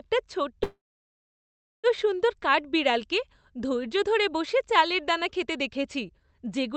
একটা ছোট্ট সুন্দর কাঠবিড়ালকে ধৈর্য ধরে বসে চালের দানা খেতে দেখেছি যেগুলো